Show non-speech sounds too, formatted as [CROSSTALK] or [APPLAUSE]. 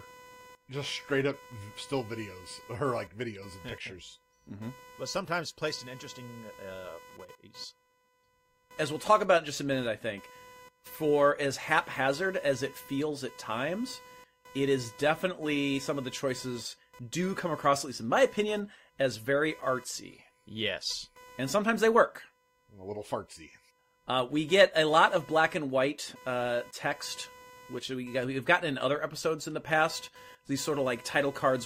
just straight up still videos [LAUGHS] or like videos and [LAUGHS] pictures. mm-hmm. But sometimes placed in interesting uh, ways. As we'll talk about in just a minute, I think, for as haphazard as it feels at times, it is definitely some of the choices do come across, at least in my opinion, as very artsy. Yes. And sometimes they work. A little fartsy. Uh, we get a lot of black and white uh, text which we got, we've gotten in other episodes in the past. These sort of like title cards